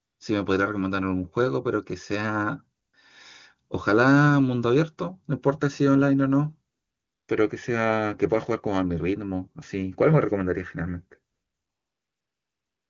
si me podría recomendar un juego, pero que sea, ojalá mundo abierto, no importa si online o no, pero que sea, que pueda jugar como a mi ritmo, así. ¿Cuál me recomendaría finalmente?